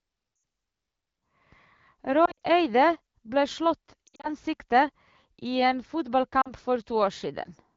Roy Eide ble slått i ansiktet i en fotballkamp for to år siden.